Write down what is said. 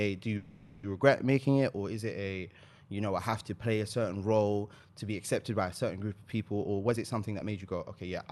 a do you regret making it, or is it a you know, I have to play a certain role to be accepted by a certain group of people, or was it something that made you go, okay, yeah,